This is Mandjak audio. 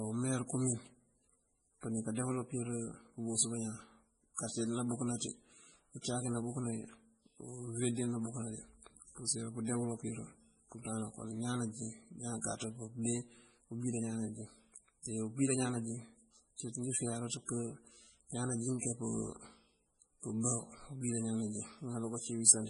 umer koomun ní kasebëlopir uwës bañaan. Karëce dí nambúka, uncáak wí nambúkëna wí vil di nabúkna di nëmpurësir pëndebëlopir pël. kon ñaan ñaan káţ pëbe umbida ñaan najín te umbida ñaan najín njí fiyarëţ kë ñaan kapëmbá ñaan najin ŋal aruka cinţi wí sá dí